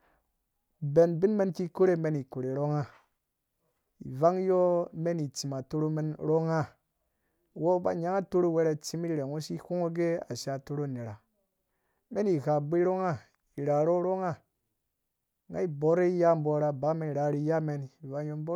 ben bin men ki korhe meni karhe rhɔɔongha vang yɔɔ men tsim atorho men rhɔɔgha uwɔɔ ba nyangha a torho wɛrɛ tsim rherhe nghosi ghwengho gee ashiya a torho nera men ni gha boi rhɔɔngha rherho rhɔɔngha ai bore iyabo na ba men rha ni ya men van yɔɔ mum bore